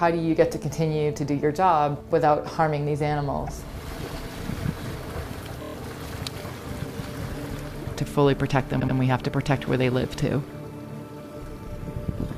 do you get to continue to do your job without harming these animals? To fully protect them, we have to protect where they live too.